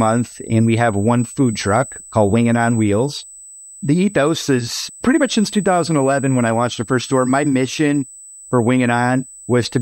month, and we have one food truck called Wing It On Wheels. The ethos is pretty much since 2011 when I launched the first store. My mission for Wing It On was to